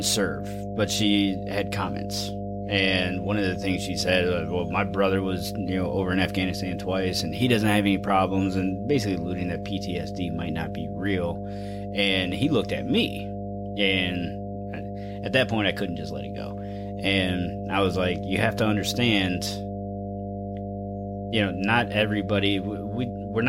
serve, but she had comments. And one of the things she said, was, uh, well, my brother was, you know, over in Afghanistan twice and he doesn't have any problems and basically alluding that PTSD might not be real. And he looked at me and at that point I couldn't just let it go. And I was like, you have to understand, you know, not everybody, we, we're